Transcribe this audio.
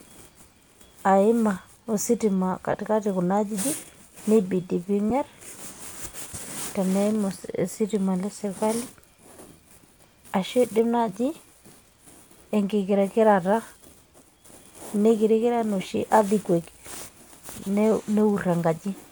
ositima aima katikati kunajijik, nebidi ping'er, teneim ositima lesirkali, ashu idim naji enkikirikireta, nikirikira enoshi earthquake neur enkaji.